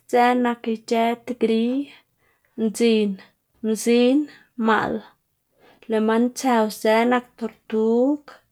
sdzë nak ic̲h̲ë tigriy, mdzin, mzin, maꞌl, lëꞌ man tsëw sdzë nak tortug